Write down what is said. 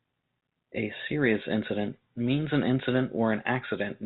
A "Serious Incident" means an incident where an accident